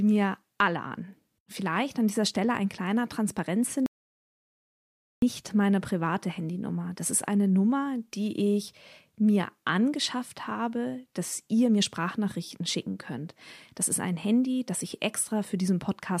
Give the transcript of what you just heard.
mir alle an. Vielleicht an dieser Stelle ein kleiner Transparenzhinweis. nicht meine private Handynummer. Das ist eine Nummer, die ich mir angeschafft habe, dass ihr mir Sprachnachrichten schicken könnt. Das ist ein Handy, das ich extra für diesen Podcast